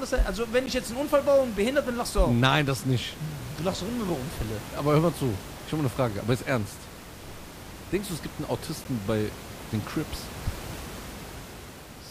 dass er, also wenn ich jetzt einen Unfall baue und behindert bin, lachst du auch? Nein, das nicht. Hm, du lachst doch immer über Unfälle. Aber hör mal zu. Ich habe mal eine Frage, aber ist ernst. Denkst du, es gibt einen Autisten bei den Crips? So